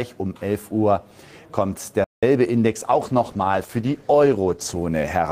um 11 Uhr kommt derselbe Index auch nochmal für die Eurozone heraus.